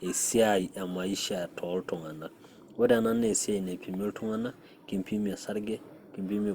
esiaai emaisha too ltungana, ore ena naa esiaai naipimi ltungana, kimpimi osarge, nikimpim